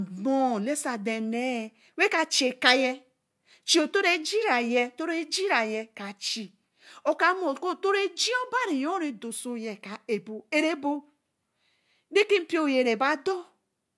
tamor neī Ney k chi kaye chi to ri jira ye ka chīī. oka mor ko echī obari yon ka arebōō rekī mpīo ye reba dor.